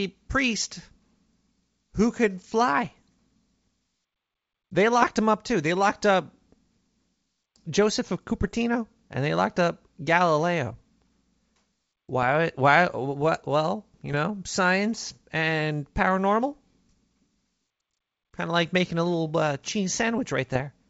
priest who could fly. They locked him up too. They locked up Joseph of Cupertino and they locked up Galileo. Why? Why? What? Well, you know, science and paranormal. Kind of like making a little uh, cheese sandwich right there.